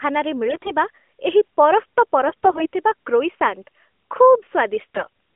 କାରଖାନାରେ ମିଳୁଥିବା ଏହି ପରସ୍ତପରସ୍ତ ହୋଇଥିବା କ୍ରୋଇସାଣ୍ଟ ଖୁବ୍ ସ୍ୱାଦିଷ୍ଟ।